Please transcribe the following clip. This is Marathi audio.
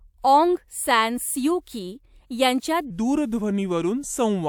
ऑंग सॅन स्यू की यांच्यात दूरध्वनीवरून संवाद